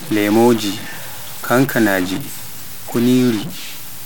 lemoji, kankanri, kunuri,